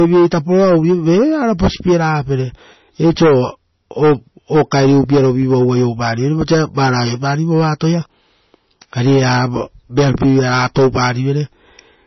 upiavi-vai taporo uriopapere; e-eva ora posipie ragapere, viapau oisio o-upiarovu ouparivere vosa varao aiopari vova atoia.